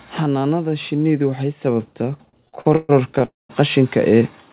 Xannaanada shinnidu waxay sababtaa kororka qashinka ee deegaanka.